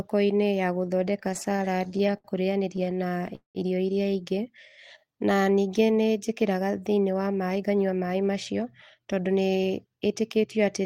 thoko-inĩ ya gũthondeka carandi ya kũrianĩria na irio iria ingĩ na ningĩ nĩ njĩkĩraga thĩĩniĩ wa maĩ nganyũa maĩ macio tondũ nĩĩtĩkĩtio atĩ